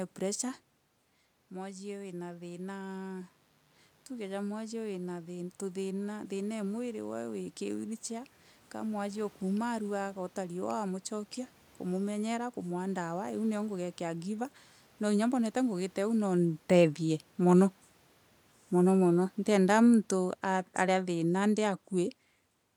pressûre tûge ta mwasie wina thina tûthina twa mwiri we tûwe wina wheelchair mwasie ûkûûmarisia agota rûswa agachokûa kûmûmenyera kûmûa mono mono ntienda mûntû aria thina ndirakhûi